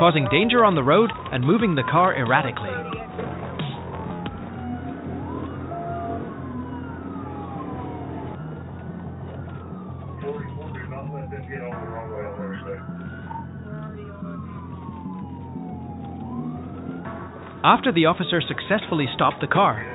causing danger on the road and moving the car erratically. 44, do not let them get on the wrong way on After the officer successfully stopped the car,